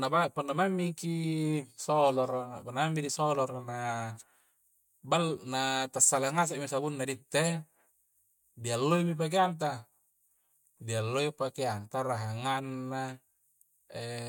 ma punna maeng meki soloroa punna hampei soloroa na na bal na tassala ngasengmi sabunna di itte di alloimi pakeanta di alloi pakeanta rahanganna